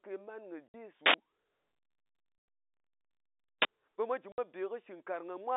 man kɨ jesu. Ɓe mwa jɨ mwa bè kɨ shɨngkarng kɨ mwa